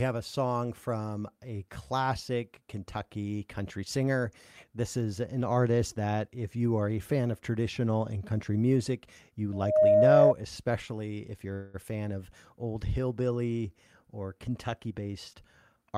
have a song from a classic Kentucky country singer. This is an artist that, if you are a fan of traditional and country music, you likely know, especially if you're a fan of old hillbilly or Kentucky based